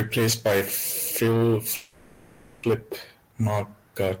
replaced by Phil "Flip" Marquardt.